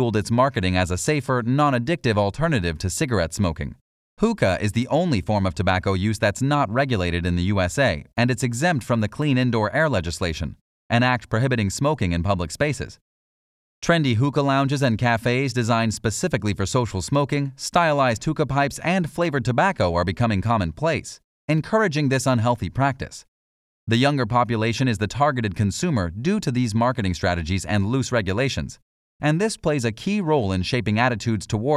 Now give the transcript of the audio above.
fueled its marketing as a safer, non addictive alternative to cigarette smoking. Hookah is the only form of tobacco use that's not regulated in the USA, and it's exempt from the Clean Indoor Air legislation, an act prohibiting smoking in public spaces. Trendy hookah lounges and cafes designed specifically for social smoking, stylized hookah pipes, and flavored tobacco are becoming commonplace, encouraging this unhealthy practice. The younger population is the targeted consumer due to these marketing strategies and loose regulations, and this plays a key role in shaping attitudes towards